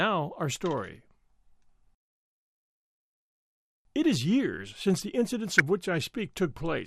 now, our story. It is years since the incidents of which I speak took place,